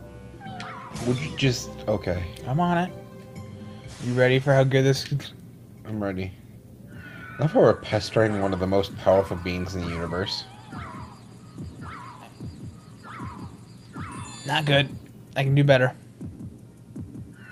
Would you just... Okay. I'm on it. You ready for how good this... I'm ready. I love we're pestering one of the most powerful beings in the universe. Not good. I can do better.